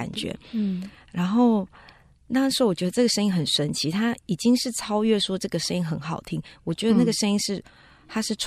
觉，嗯，然后。那时候我觉得这个声音很神奇，它已经是超越说这个声音很好听。我觉得那个声音是，它是